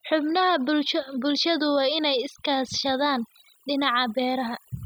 Xubnaha bulshadu waa in ay iska kaashadaan dhinaca beeraha.